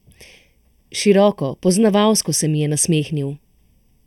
Široko, poznavalsko se mi je nasmehnil.